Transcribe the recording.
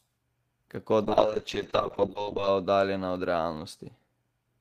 Kako daleč je ta podoba oddaljena od realnosti?